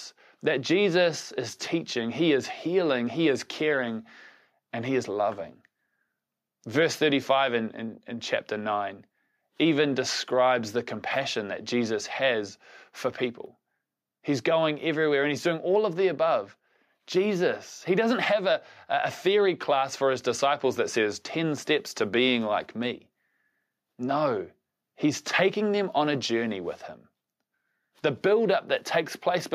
that Jesus is teaching, He is healing, He is caring, and He is loving. Verse 35 in, in, in chapter 9 even describes the compassion that Jesus has for people. He's going everywhere and he's doing all of the above. Jesus, he doesn't have a, a theory class for his disciples that says 10 steps to being like me. No, he's taking them on a journey with him. The build up that takes place